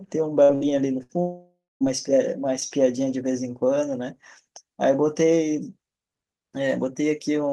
ter um barulhinho ali no fundo, uma, espia, uma espiadinha de vez em quando, né? Aí eu botei, é, botei aqui